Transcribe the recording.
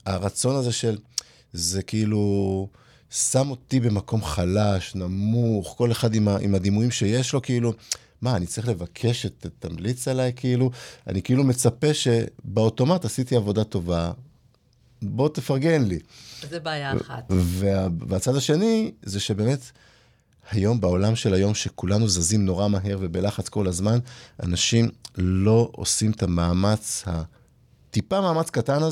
הרצון הזה של, זה כאילו, שם אותי במקום חלש, נמוך, כל אחד עם, ה, עם הדימויים שיש לו, כאילו, מה, אני צריך לבקש שתמליץ עליי, כאילו, אני כאילו מצפה שבאוטומט עשיתי עבודה טובה, בוא תפרגן לי. זה בעיה אחת. וה, והצד השני, זה שבאמת, היום, בעולם של היום, שכולנו זזים נורא מהר ובלחץ כל הזמן, אנשים לא עושים את המאמץ, הטיפה מאמץ קטן